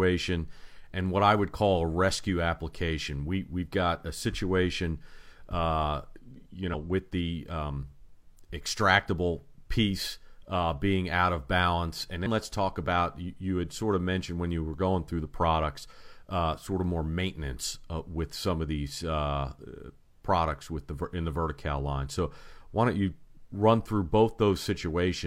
situation and what I would call a rescue application. We we've got a situation, uh, you with the um, extractable piece uh, being out of balance, and let's talk about you, you, had sort of mentioned when you were going through the products, uh, sort of more maintenance uh, with some of these uh, products with the in the vertical line. So why don't you run through both those situations